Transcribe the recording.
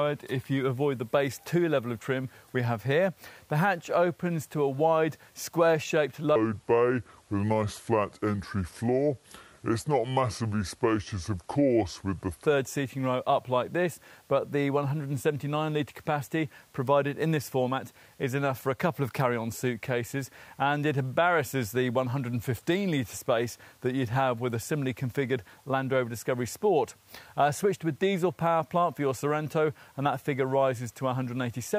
if you avoid the base two level of trim we have here. The hatch opens to a wide square-shaped load bay with a nice flat entry floor. It's not massively spacious, of course, with the third seating row up like this, but the 179 litre capacity provided in this format is enough for a couple of carry-on suitcases, and it embarrasses the 115 litre space that you'd have with a similarly configured Land Rover Discovery Sport. Uh, switched with diesel power power plant for your Sorento and that figure rises to 187